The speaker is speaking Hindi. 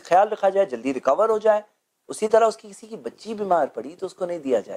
ख्याल रखा जाए जल्दी रिकवर हो जाए उसी तरह उसकी किसी की बच्ची बीमार पड़ी तो उसको नहीं दिया